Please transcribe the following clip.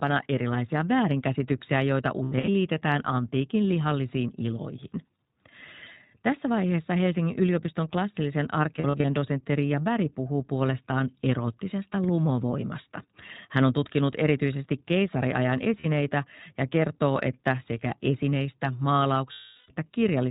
erilaisia väärinkäsityksiä, joita usein liitetään antiikin lihallisiin iloihin. Tässä vaiheessa Helsingin yliopiston klassillisen arkeologian dosentti Riia Bäri puhuu puolestaan erottisesta lumovoimasta. Hän on tutkinut erityisesti keisariajan esineitä ja kertoo, että sekä esineistä, maalauksista että kirjallisista